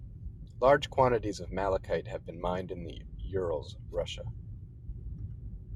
Large quantities of malachite have been mined in the Urals, Russia.